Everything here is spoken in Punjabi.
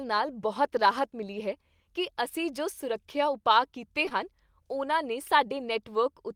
ਨਾਲ ਬਹੁਤ ਰਾਹਤ ਮਿਲੀ ਹੈ ਕੀ ਅਸੀਂ ਜੋ ਸੁਰੱਖਿਆ ਉਪਾਅ ਕੀਤੇ ਹਨ, ਉਨ੍ਹਾਂ ਨੇ ਸਾਡੇ ਨੈੱਟਵਰਕ